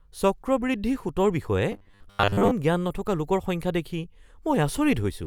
চক্ৰবৃদ্ধি সুতৰ বিষয়ে সাধাৰণ জ্ঞান নথকা লোকৰ সংখ্যা দেখি মই আচৰিত হৈছো।